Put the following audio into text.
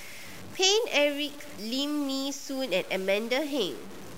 Paine Eric Lim Nee Soon and Amanda Heng